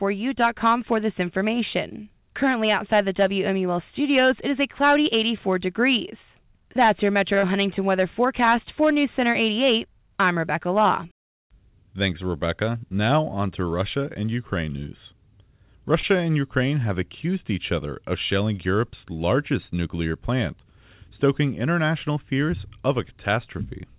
weatherforyou.com for this information. Currently outside the WMUL studios, it is a cloudy 84 degrees. That's your Metro Huntington weather forecast for News Center 88. I'm Rebecca Law. Thanks, Rebecca. Now on to Russia and Ukraine news. Russia and Ukraine have accused each other of shelling Europe's largest nuclear plant, stoking international fears of a catastrophe.